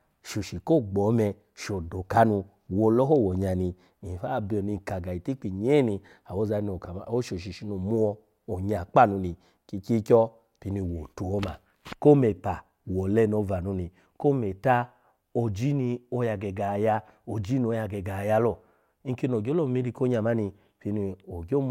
Shoshi ko gbo me, sho doka nu wo ole ho wonya ni o-ha byoni nka ga itikpi nyee i awoza ni kama osho shi shino omo onya kpa anu ki kyi kyo pini wotu oma, komepa wole no vanu ni kometa oji ni loya ogege aya, oji ni oya gege aya lo, nkini ogyolo mi iri ko onya mani pini ogyo mo